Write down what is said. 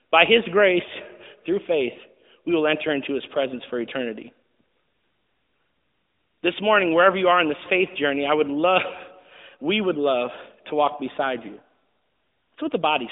by his grace, through faith, we will enter into his presence for eternity. This morning, wherever you are in this faith journey, I would love, we would love to walk beside you. That's what the body's